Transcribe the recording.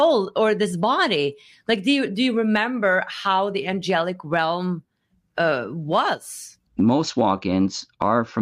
soul or this body? Like, do you, do you remember how the angelic realm uh, was? Most walk ins are from